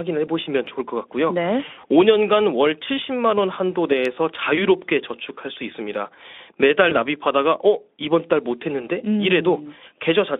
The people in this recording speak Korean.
확인해 보시면 좋을 것 같고요. 네. 5년간 월 70만 원 한도 내에서 자유롭게 저축할 수 있습니다. 매달 납입하다가 어 이번 달 못했는데 음. 이래도 계좌